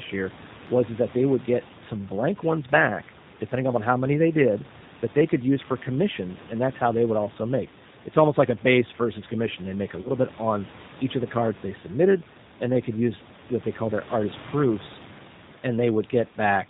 year, was is that they would get some blank ones back, depending on how many they did, that they could use for commissions, and that's how they would also make. It's almost like a base versus commission. They make a little bit on each of the cards they submitted, and they could use what they call their artist proofs, and they would get back.